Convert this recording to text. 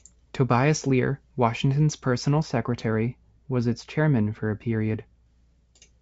Tobias Lear, Washington's personal secretary, was its chairman for a period.